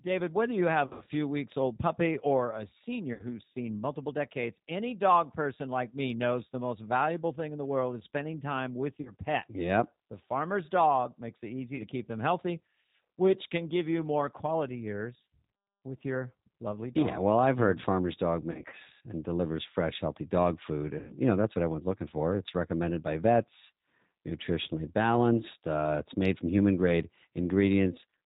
David, whether you have a few weeks old puppy or a senior who's seen multiple decades, any dog person like me knows the most valuable thing in the world is spending time with pet. Yep. The farmer's dog makes it easy keep them healthy, which can give you more quality years with your lovely dog. Yeah, well, I've heard Farmer's Dog makes and delivers fresh, healthy dog food. And, you know, that's what everyone's looking for. It's recommended by vets, nutritionally balanced, uh, it's made from human grade ingredients